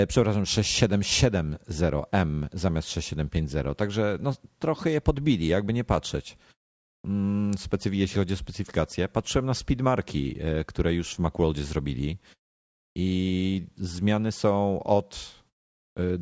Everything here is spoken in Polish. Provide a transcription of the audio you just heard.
przepraszam, 6770M zamiast 6750. Także no, trochę je podbili, jakby nie patrzeć. Mm, jeśli chodzi o specyfikację. Patrzyłem na speedmarki, e, które już w Macworldzie zrobili i zmiany są od e,